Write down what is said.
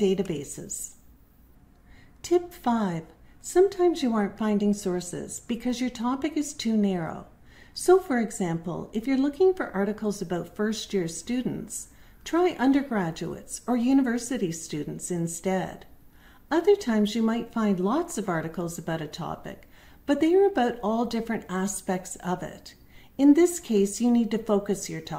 databases. Tip 5. Sometimes you aren't finding sources because your topic is too narrow. So, for example, if you're looking for articles about first year students, try undergraduates or university students instead. Other times you might find lots of articles about a topic, but they are about all different aspects of it. In this case, you need to focus your